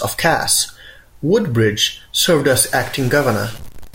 of Cass, Woodbridge served as acting Governor.